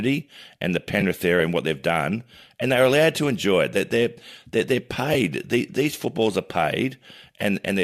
and the Penrith area and what they've done, and they're allowed to enjoy it. That they're, they're, they're paid. these footballs are paid, and, and they're